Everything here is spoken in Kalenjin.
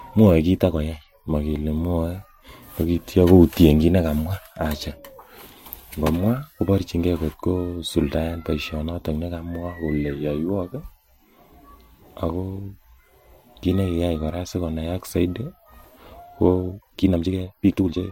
mwae kit akoyai mokele mwoe akitia koutien kit nekamwa aja ngomwa koborchingee kot koo suldaen boisionot nekamwa kole yoiwok ii koo kit nekiyai kora sikonaak zaidi ko kinomchike biik tugul